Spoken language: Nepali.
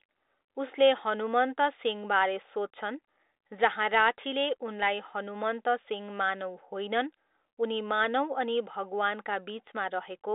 उसले हनुमन्त सिंहबारे सोध्छन् जहाँ राठीले उनलाई हनुमन्त सिंह मानव होइनन्, उनी मानव अनि भगवानका बिचमा रहेको